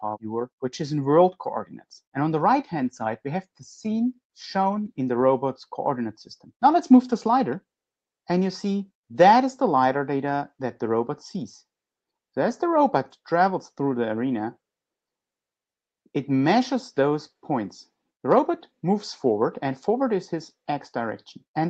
our viewer which is in world coordinates. And on the right hand side we have the scene shown in the robot's coordinate system. Now let's move the slider and you see that is the LiDAR data that the robot sees. So as the robot travels through the arena, it measures those points. The robot moves forward and forward is his X direction. And